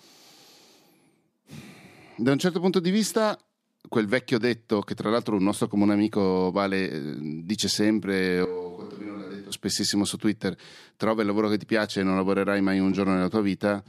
da un certo punto di vista quel vecchio detto che tra l'altro un nostro comune amico Vale eh, dice sempre o quantomeno l'ha detto spessissimo su Twitter trova il lavoro che ti piace e non lavorerai mai un giorno nella tua vita